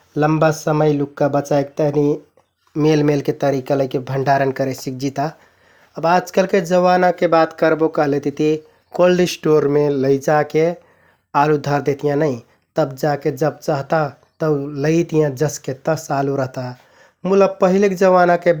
लम्बा समय लुक्का बचाइक तहनि मेलके तरिका लैके भण्डारण करे सिकजिता । अब आजकालके जवानाके बात करबो कहलेतिति कोल्ड स्टोरमे लैजाके आलु धरदेहतियाँ नै । तब जाके जब चहता तौ लैइतियाँ जसके तस आलु रहता मुल अब पहिलेक जवानाके